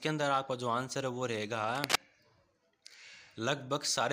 इसके अंदर आपका जो आंसर है वो रहेगा लगभग साढ़े